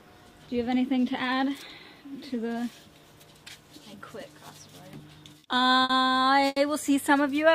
do you have anything to add to the... I quit cosplay. I will see some of you at